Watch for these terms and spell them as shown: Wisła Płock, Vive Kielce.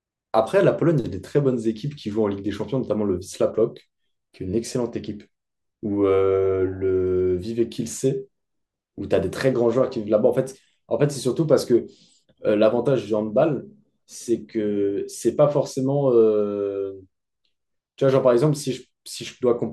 Après, la Pologne, il y a des très bonnes équipes qui jouent en Ligue des Champions, notamment le Wisła Płock, qui est une excellente équipe, ou euh, le Vive Kielce, où tu as des très grands joueurs qui vivent là-bas. En fait, en fait, c'est surtout parce que euh, l'avantage du handball, c'est que c'est pas forcément euh, Tu vois, genre par exemple, si je, si je dois